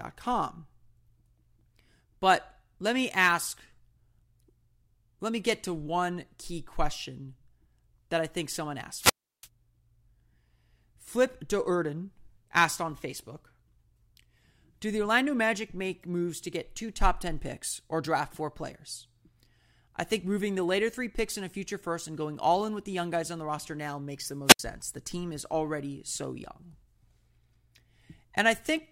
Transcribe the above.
But let me ask, let me get to one key question that I think someone asked Flip Doerden asked on Facebook Do the Orlando Magic make moves to get two top 10 picks or draft four players? I think moving the later three picks in a future first and going all in with the young guys on the roster now makes the most sense. The team is already so young. And I think